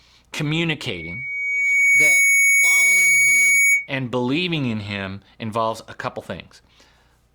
communicating that following him and believing in him involves a couple things